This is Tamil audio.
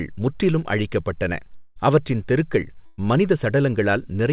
முற்றிலும் அழிக்கப்பட்டன, அவற்றின் தெருக்கள் மனித சடலங்களால்